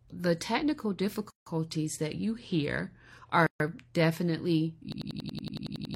the technical difficulties that you hear are definitely errors.